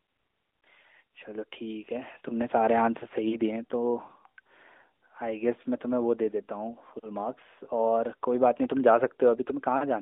चलो ठीक है तुमने सारे आंसर सही दिए हैं तो आई गेस मैं तुम्हें वो दे देता हूँ फुल मार्क्स और कोई बात नहीं तुम जा सकते हो अभी तुम्हें कहाँ जाना